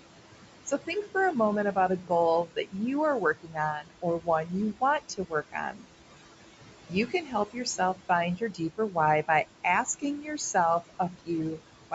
So think for a moment about a goal that you are working on or one you want to work on. You can help yourself find your deeper why by asking yourself a few